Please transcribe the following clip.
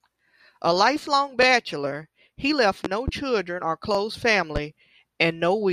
A lifelong bachelor, he left no children or close family and no